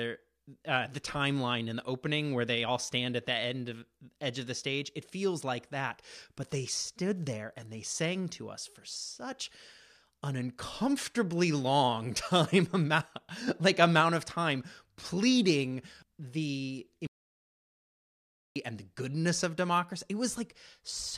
uh, the timeline in the opening where they all stand at the end of edge of the stage, it feels like that. But they stood there and they sang to us for such an uncomfortably long time amount, like amount of time, pleading the and the goodness of democracy. It was like